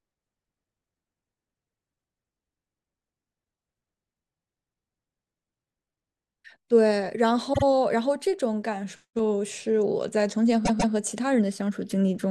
对，然后然后这种感受是我在从前和其他人的相处经历